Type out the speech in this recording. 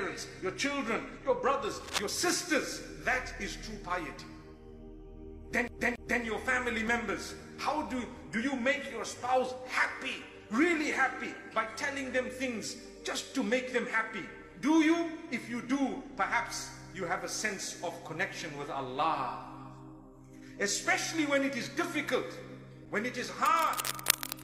your children, your brothers, your sisters. That is true piety. Then your family members. How do, do you make your spouse happy, really happy, by telling them things just to make them happy? Do you? If you do, perhaps you have a sense of connection with Allah. Especially when it is difficult, when it is hard. I